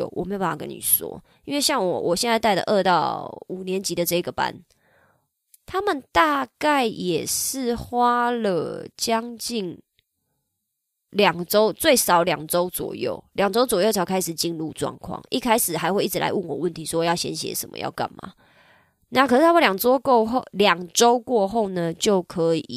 我没有办法跟你说，因为像我我现在带的二到五年级的这个班，他们大概也是花了将近。两周最少两周左右，两周左右才开始进入状况。一开始还会一直来问我问题，说要先写什么，要干嘛。那可是他们两周过后，两周过后呢，就可以